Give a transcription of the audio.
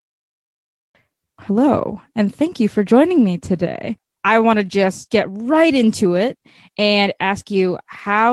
Hello, and thank you for joining me today. I want to just get right into it and ask you how